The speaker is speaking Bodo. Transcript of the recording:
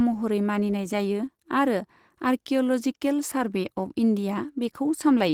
महरै मानिनाय जायो आरो आर्केअ'ल'जिकेल सारभे अफ इन्डिया बेखौ सामलायो।